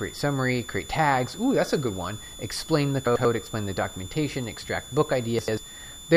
create summary, create tags, ooh, that's a good one. Explain the code, explain the documentation, extract book ideas.